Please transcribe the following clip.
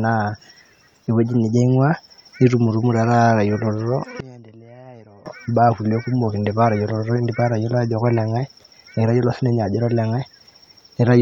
naa ewueji neje aing'uaa nitumutumu taa tata aatayoloroto niendeleyaya airo imbaa kulie kumok indipa atayoloroto indipa atayolo ajo koleng'ai netayolo sininye ajo ira oleng'ai nitayolo